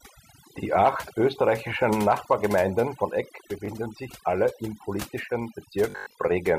Die acht österreichischen Nachbargemeinden von Egg befinden sich alle im politischen Bezirk Bregenz.